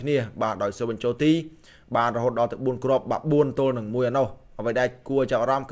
គ្នា បាទដោយសើបញ្ចូលទីបានរហូតដល់ទៅ4គ្រាប់បាទ4ទល់នឹង1ឯណោះអ្វីដែលគួរចាប់អារម្មណ៍គ